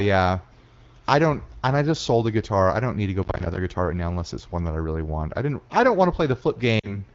yeah. I don't and I just sold a guitar. I don't need to go buy another guitar right now unless it's one that I really want. I didn't I don't want to play the flip game